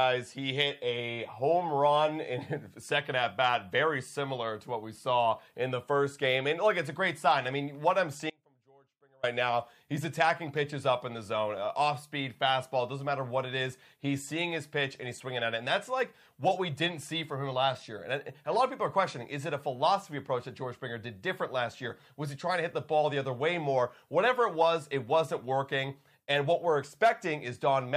guys, he hit a home run in second at bat, very similar to what we saw in the first game. And look, it's a great sign. I mean, what I'm seeing right now, he's attacking pitches up in the zone, uh, off speed, fastball, doesn't matter what it is. He's seeing his pitch and he's swinging at it. And that's like what we didn't see from him last year. And a lot of people are questioning is it a philosophy approach that George Springer did different last year? Was he trying to hit the ball the other way more? or whatever it was, it wasn't working. And what we're expecting is Don